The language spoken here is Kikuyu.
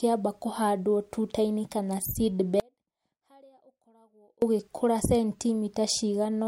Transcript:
ũkĩaba kũhandwo kana seed bed ũgĩkũra centimeter cĩgana